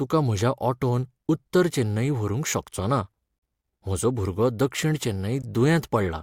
तुका म्हज्या ऑटोन उत्तर चेन्नई व्हरूंक शकचोंना. म्हजो भुरगो दक्षीण चेन्नईंत दुयेंत पडला